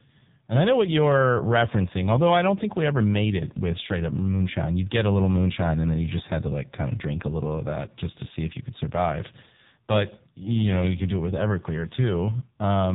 And I know what you're referencing, although I don't think we ever made it with straight up moonshine. You'd get a little moonshine and then you just had to like kind of drink a little of that just to see if you could survive. But, you know, you can do it with Everclear too.